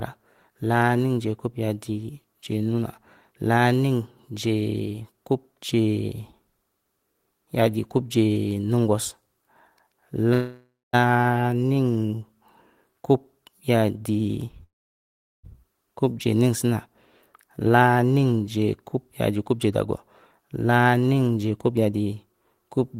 laaningje kub ya di je nunaa,, laaningje kubje ya di kubje nungwas,, laaningje kub ya di kubje ningsiina,, laaningje kub ya di kubje daggwaa,, laaningje kub ya di kubje